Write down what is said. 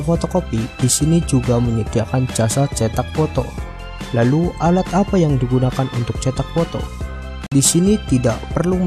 fotokopi di sini juga menyediakan jasa cetak foto. Lalu, alat apa yang digunakan untuk cetak foto? Di sini tidak perlu